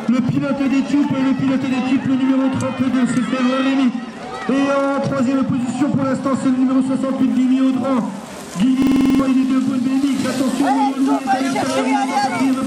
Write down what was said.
le pilote des et le pilote des le numéro 32, c'est Valémy. Et en troisième position pour l'instant, c'est le numéro 68, Guigny Audran. Guigny il est de bonne BMX, attention, il est de